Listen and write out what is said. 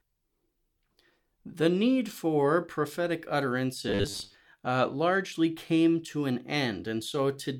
the need for prophetic utterances uh, largely came to an end. And so